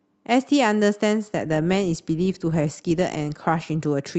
S T understands that the man is believed to have skidded and crashed into a